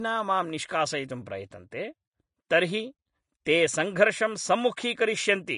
विना मां निष्कासयितुं प्रयतन्ते तर्हि ते सङ्घर्षं सम्मुखीकरिष्यन्ति।